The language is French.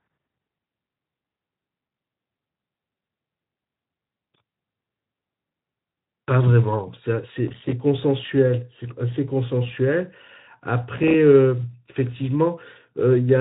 Pas vraiment, ça, c'est c'est consensuel, c'est assez consensuel. Après, euh, effectivement, euh, il y